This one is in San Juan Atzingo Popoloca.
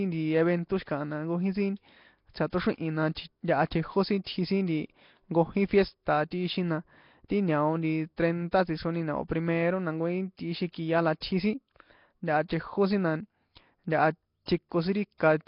ri nti evento xi̱kaha na nkojin sin xa̱ tóxríhin na ntaha tjejó sin itji sin nkojin fiésta tꞌixin na ti ñao treinta na o̱ primero na nkojin tꞌixin kia la tji sin ntaha tjejó sin na ntaha tjiko sin ri ika